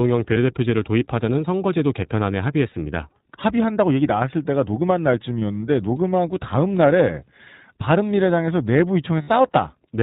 연동형 비례대표제를 도입하자는 선거제도 개편안에 합의했습니다. 합의한다고 얘기 나왔을 때가 녹음한 날쯤이었는데 녹음하고 다음 날에 바른미래당에서 내부 이총에 싸웠다.